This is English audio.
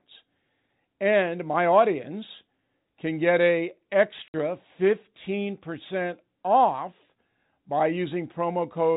And my audience can get a extra 15% off by using promo code